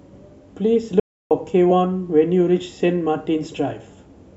please look for Kevon when you reach Saint Martin's Drive